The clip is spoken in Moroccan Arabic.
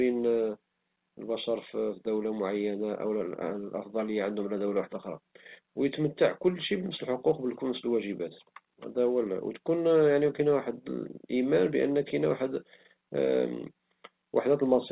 بين البشر في دولة معينة أو تكون عندو الأفضلية على دولة أخرى ويتمتع كلشي بنفس الحقوق والواجبات ، ويكون كاين واحد الإيمان أن كاين وحدة المصير